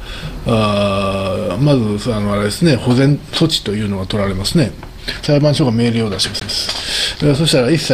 あまず、あのあれですね、保全措置というのが取られますね。裁判所が命令を出します。そしたら一切